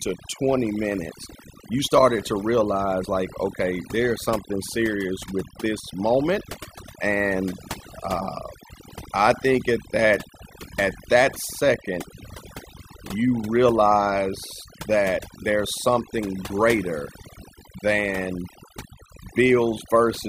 to 20 minutes you started to realize like okay there's something serious with this moment and uh i think at that at that second, you realize that there's something greater than Bills versus